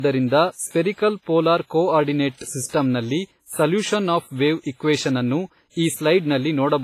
ಆದ್ದರಿಂದ spherical polar coordinate ಸಿಸ್ಟಮ್ನಲ್ಲಿ solution of wave ಈಕ್ವೇಶನನ್ನು ಈ ಸ್ಲೈಡ್ ನಲ್ಲಿ